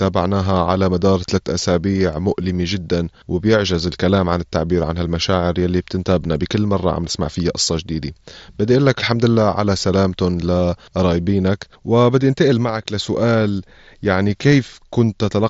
تابعناها على مدار ثلاث اسابيع مؤلمه جدا وبيعجز الكلام عن التعبير عن هالمشاعر يلي بتنتابنا بكل مره عم نسمع فيها قصه جديده. بدي اقول لك الحمد لله على سلامتهم لقرايبينك وبدي انتقل معك لسؤال يعني كيف كنت تتلقى